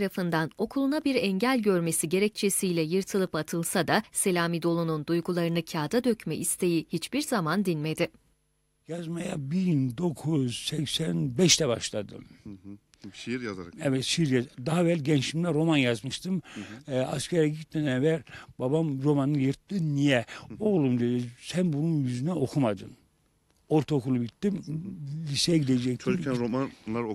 tarafından okuluna bir engel görmesi gerekçesiyle yırtılıp atılsa da Selami Dolu'nun duygularını kağıda dökme isteği hiçbir zaman dinmedi. Yazmaya 1985'te başladım. Şiir yazarak. Evet şiir yaz. Daha evvel gençliğimde roman yazmıştım. Hı hı. E, askere gitmeden evvel babam romanı yırttı. Niye? Hı hı. Oğlum dedi sen bunun yüzüne okumadın ortaokulu bittim. Liseye gidecektim. Çocukken romanlar